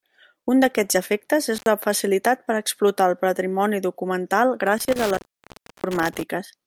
Un d'aquests efectes la facilitat per explotar el patrimoni documental gràcies informàtiques.